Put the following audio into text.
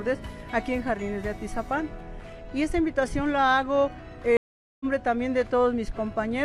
Lourdes, aquí en Jardines de Atizapán. Y esta invitación la hago en nombre también de todos mis compañeros,